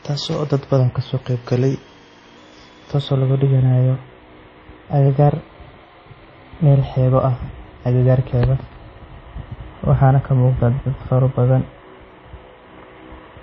taso dad badan kasoqeb galay taso lagudiganayo agagar mel xeb ah agagarkeda waxana kamuqda dad fara badhan